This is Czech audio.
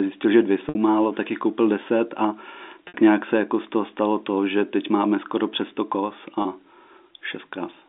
zjistil, že dvě jsou málo, tak jich koupil deset a tak nějak se jako z toho stalo to, že teď máme skoro přes 100 koz a šest krav.